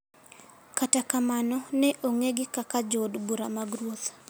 kata kamano ne ong'egi kaka jood bura mag ruoth.